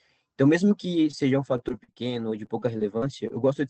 Então, mesmo que seja um fator pequeno ou de pouca relevância, eu gosto de